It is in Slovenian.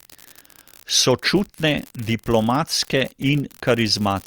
Sočutne, diplomatske in karizmatične.